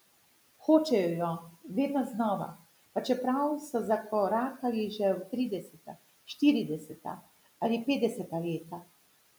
Hočejo jo, vedno znova, pa čeprav so zakorakali že v trideseta, štirideseta ali petdeseta leta.